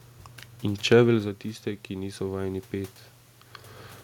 In čevelj za tiste, ki niso vajeni pet.